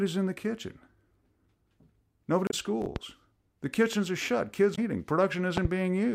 in the kitchen. Nobody's schools. The kitchens are shut. Kids eating. Production isn't being